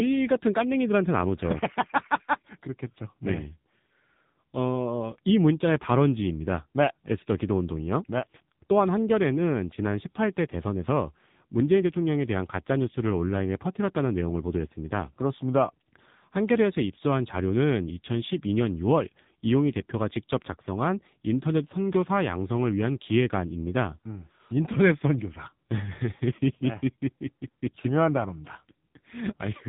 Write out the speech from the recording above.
저희 같은 깐냉이들한테는 안 오죠. 그렇겠죠. 네. 네. 어, 이 문자의 발언지입니다 네. 에스더 기도운동이요. 네. 또한 한겨레는 지난 18대 대선에서 문재인 대통령에 대한 가짜 뉴스를 온라인에 퍼뜨렸다는 내용을 보도했습니다. 그렇습니다. 한겨레에서 입수한 자료는 2012년 6월 이용희 대표가 직접 작성한 인터넷 선교사 양성을 위한 기획안입니다. 음, 인터넷 선교사. 네. 중요한 단어입니다. 아, 이